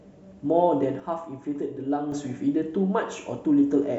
more than half inflated the lungs with either too much or too little